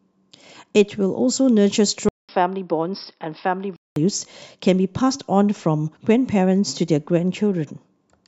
it will also nurture strong family bonds and family values can be passed on from grandparents to their grandchildren